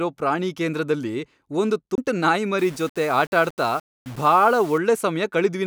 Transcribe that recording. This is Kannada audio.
ಪ್ರಾಣಿಕೇಂದ್ರದಲ್ಲಿ ಒಂದ್ ತುಂಟ್ ನಾಯಿಮರಿ ಜೊತೆ ಆಟಾಡ್ತ ಭಾಳ ಒಳ್ಳೆ ಸಮಯ ಕಳೆದ್ವಿ